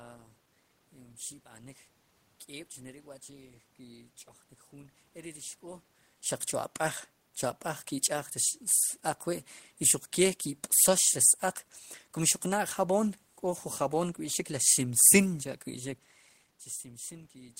yaa mxi' b'anik k'eeb'chneri' wa'chi'ki'ch'jnik juun e re ri xk'o xaq chu ab'ajki'ch'aaj re ri s-aaq wi' i xuq ke ki b'sos ri s-aq kum xuq naad k're jab'oon k'o jun jab'oon kb'i'xik ri simsin cha'kb'ixik chi simsin ki'